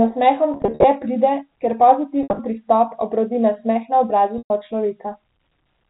nasmehom se dlje pride, ker pozitiven pristop obrodi nasmeh na obrazu sočloveka.